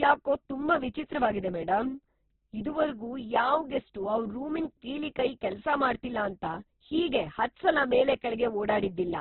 ಇದ್ಯಾಕೋ ತುಂಬಾ ವಿಚಿತ್ರವಾಗಿದೆ ಮೇಡಂ! ಇದುವರ್ಗೂ ಯಾವ್‌ ಗೆಸ್ಟೂ ಅವ್ರ್‌ ರೂಮಿನ್ ಕೀಲಿಕೈ ಕೆಲ್ಸ ಮಾಡ್ತಿಲ್ಲ ಅಂತ ಹೀಗೆ ಹತ್ಸಲ ಮೇಲೆ ಕೆಳ್ಗೆ ಓಡಾಡಿದ್ದಿಲ್ಲ.